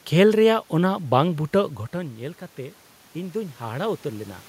ᱠᱷᱮᱹᱞ ᱨᱮᱭᱟᱜ ᱚᱱᱟ ᱵᱟᱝᱼᱵᱩᱴᱟᱹ ᱜᱷᱚᱴᱚᱱ ᱧᱮᱞ ᱠᱟᱛᱮᱫ ᱤᱧ ᱫᱚᱧ ᱦᱟᱦᱟᱲᱟ ᱩᱛᱟᱹᱨ ᱞᱮᱱᱟ ᱾